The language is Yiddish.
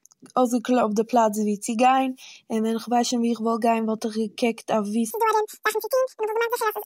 אויסגעקלויבט די פלאץ וואו צו גיין, און ווען איך ווייס שוין וואו איך וויל גיין וואלט איך געקוקט וואו ס'איז דא ארום זאכן וואס צו טוהן און איך וואלט געמאכט זיכער אז ס'איז